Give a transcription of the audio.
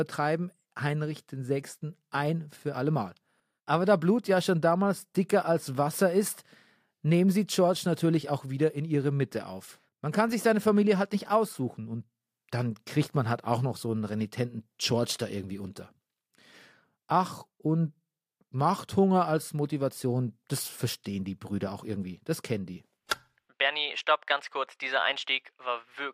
vertreiben Heinrich VI. ein für allemal. Aber da Blut ja schon damals dicker als Wasser ist, nehmen sie George natürlich auch wieder in ihre Mitte auf. Man kann sich seine Familie halt nicht aussuchen und dann kriegt man halt auch noch so einen renitenten George da irgendwie unter. Ach, und Machthunger als Motivation, das verstehen die Brüder auch irgendwie, das kennen die. Bernie, stopp ganz kurz, dieser Einstieg war wirklich